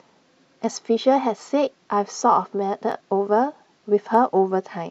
as Fisher had said I've sort of melded over with her over time